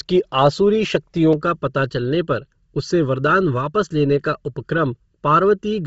उसकी आसुरी शक्तियों का पता चलने पर, उससे वरदान वापस लेने का उपक्रम, पार्वती